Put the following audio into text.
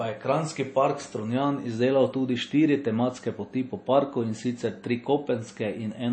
pa je Krajinski park Strunjan izdelal tudi štiri tematske poti po parku in sicer tri kopenske in